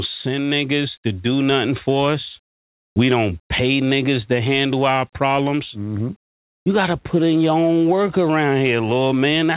send niggas to do nothing for us. We don't pay niggas to handle our problems. Mm-hmm. You got to put in your own work around here, Lord, man.